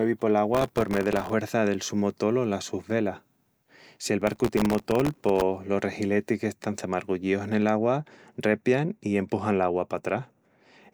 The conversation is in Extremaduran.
muevi pol augua por mé dela huerça del su motol o las sus velas. Si el barcu tien motol... pos... los rehiletis qu'están çamargullíus nel augua repian i empuxan l'augua patrás.